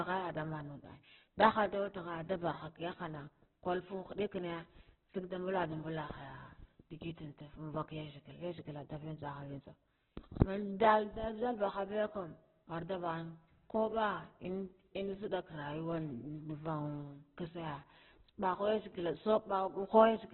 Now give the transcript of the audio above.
njarahe nda manada daha da wetgha dabarha yakhana kulfuhedkine tsak du balandubala haya ndigid tsetson in vak yazegala yazegala ndava tsaya andal dalbahabe kam wardohan kabba in in nziddaka rayuwa vankasa nbaha yazogala so ba yazegalo